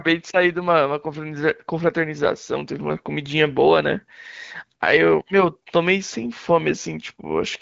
de sair de uma, uma confraterniza- confraternização, teve uma comidinha boa, né? Aí eu, meu, tomei sem fome, assim, tipo, acho